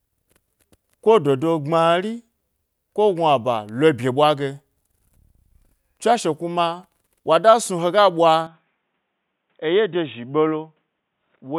ko dodo gbmari, ko gnuba, lo bye ɓwa ge tswashe kuma wada snu hega ɓwa-eye do zhi ɓelo